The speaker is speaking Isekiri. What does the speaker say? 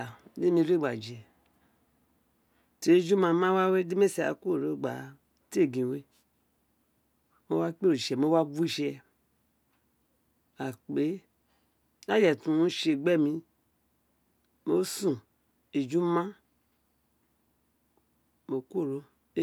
di emi ri gba je go rí eju má má boja wé dr mr eesi ra kuworo gbó ta egin wé wo wa kpe ori tse ḿo wa gu wo ítse mo ka kpe nr aye ti o tsé gbé mr mo sun eju ma mo kuworo mr